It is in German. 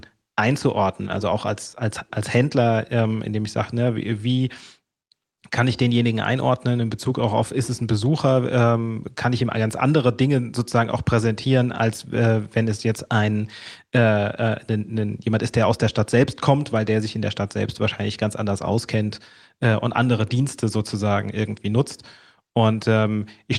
einzuordnen. Also auch als, als, als Händler, ähm, indem ich sage, ne, wie, wie kann ich denjenigen einordnen in Bezug auch auf, ist es ein Besucher, ähm, kann ich ihm ganz andere Dinge sozusagen auch präsentieren, als äh, wenn es jetzt ein äh, äh, jemand ist, der aus der Stadt selbst kommt, weil der sich in der Stadt selbst wahrscheinlich ganz anders auskennt äh, und andere Dienste sozusagen irgendwie nutzt. Und ähm, ich